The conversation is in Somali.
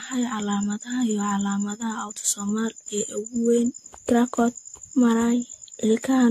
maxay calamadaha iyo calaamadaha Autosomal ee ugu weyn Charcot Marie Ilkaha